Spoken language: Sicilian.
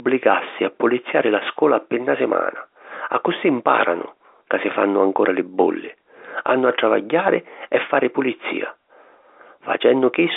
obbligassi a puliziari la scola pi na simana accussì mpàranu ca si fannu ancora li bulli, hannu a travagghiari e fari pulizìa. Facennu chissu,